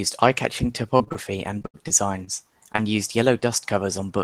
used eye-catching typography and book designs, and used yellow dust-covers on